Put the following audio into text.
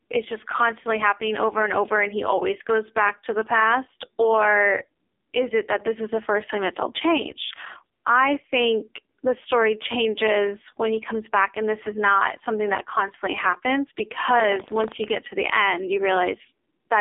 it's just constantly happening over and over and he always goes back to the past or is it that this is the first time it's all changed i think the story changes when he comes back and this is not something that constantly happens because once you get to the end you realize that